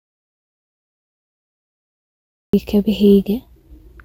kabahayga